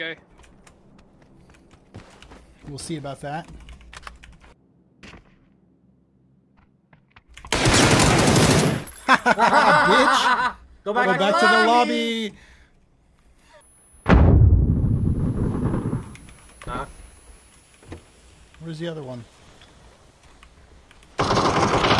guy. We'll see about that. bitch! Go back, Go back to the lobby! Huh? Where's the other one?